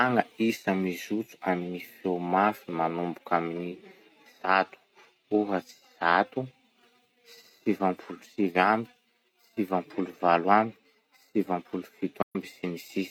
isa mijotso amy gny feo mafy manomboky amy gny zato. Ohatsy: zato, sivampolo sivy amby, sivampolo valo amby, sivampolo fito amby, sy ny sisa